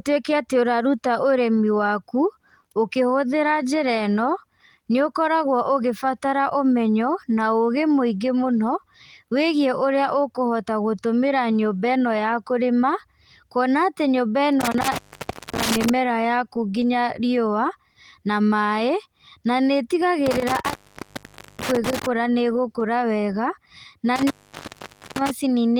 ũtwĩke atĩ ũraruta ũrĩmi waku, ũkĩhũthĩra njĩra ĩno, nĩũkoragwo ũgĩbatara ũmenyo na ũgĩ mũingĩ mũno wĩgiĩ ũrĩa ũkũhota gũtũmĩra nyũmba ĩno ya kũrĩma, kuona atĩ nyũmba ĩno mĩmera yaku nginya riũa, na maĩ, nanĩtigagĩrĩra ĩgĩkũra nĩgũkũra wega, na macini